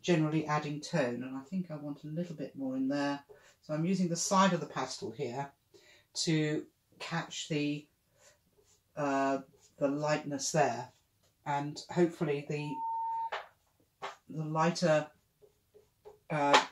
generally adding tone and I think I want a little bit more in there. So I'm using the side of the pastel here to catch the uh, the lightness there and hopefully the the lighter uh,